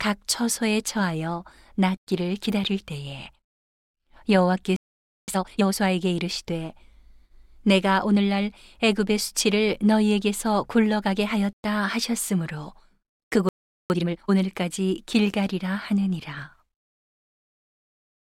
각 처소에 처하여 낫기를 기다릴 때에 여호와께서 여호수아에게 이르시되 내가 오늘날 애굽의 수치를 너희에게서 굴러가게 하였다 하셨으므로 그곳 이름을 오늘까지 길갈이라 하느니라